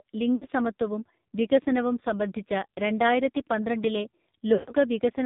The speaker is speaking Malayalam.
ലിംഗസമത്വവും വികസനവും സംബന്ധിച്ച രണ്ടായിരത്തിപന്ത്രണ്ടിലെ ലോക വികസന